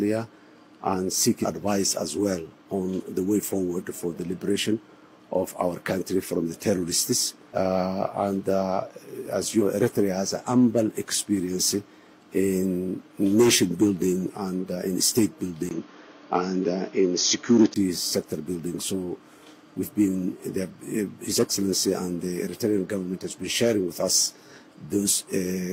and seek advice as well on the way forward for the liberation of our country from the terrorists. Uh, and uh, as know, Eritrea has an ample experience in nation building and uh, in state building and uh, in security sector building. So We've been, uh, His Excellency and the Eritrean government has been sharing with us those uh,